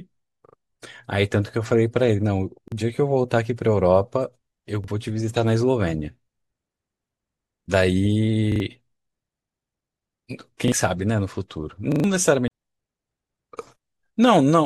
Aí tanto que eu falei pra ele, não, o dia que eu voltar aqui pra Europa, eu vou te visitar na Eslovênia. Daí, quem sabe, né, no futuro. Não necessariamente Não, não,